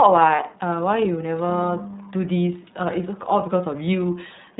what uh why you never do this uh it's all because of you